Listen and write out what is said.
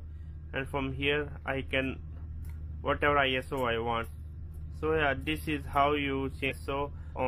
and from here I can whatever ISO I want so yeah this is how you ISO